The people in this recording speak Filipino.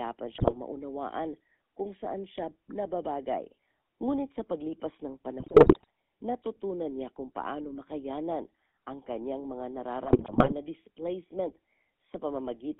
siyang maunawaan kung saan siya nababagay. Ngunit sa paglipas ng panahon, natutunan niya kung paano makayanan ang kanyang mga nararamdaman na displacement sa pamamagitan